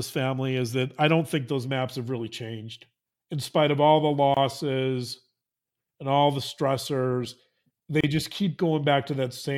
this family is that I don't think those maps have really changed in spite of all the losses and all the stressors they just keep going back to that same